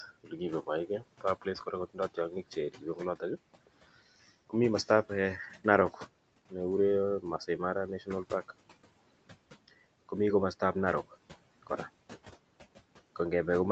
ole kipaipaite ge. Poa Place kotindai tiang'ik che ripei en olotok i. Komi komastap Narok ne kekure Maasai Mara National Park komi komastap Narok kora. Ko ngepe